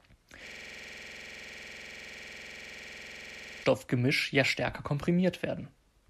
Luft-Kraftstoff-Gemisch ja stärker komprimiert werden.